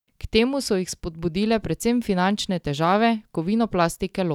K temu so jih spodbudile predvsem finančne težave Kovinoplastike